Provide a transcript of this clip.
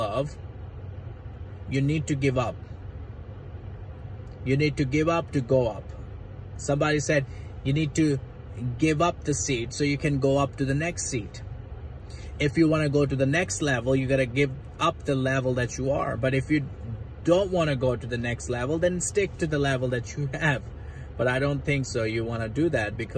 love, you need to give up. You need to give up to go up. Somebody said you need to give up the seat so you can go up to the next seat. If you want to go to the next level, you got to give up the level that you are. But if you don't want to go to the next level, then stick to the level that you have. But I don't think so. You want to do that